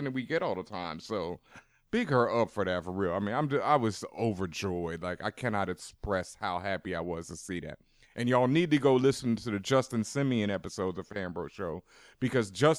that we get all the time. So big her up for that for real. I mean, I'm just, I was overjoyed. Like I cannot express how happy I was to see that. And y'all need to go listen to the Justin Simien episodes of Fanbro Show because